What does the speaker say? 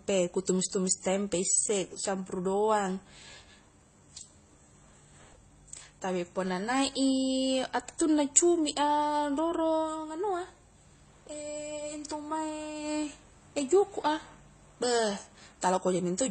ku tumis-tumis tempe isse, ku campuru doang, tapi punna naik i, attunna cumi a rurung anua, intu mae juku' a, beh tala ku hoja mento i